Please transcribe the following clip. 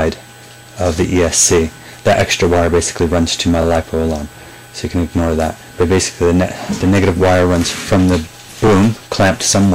of the ESC. That extra wire basically runs to my LiPo alarm, so you can ignore that. But basically the, ne the negative wire runs from the boom, clamped somewhere,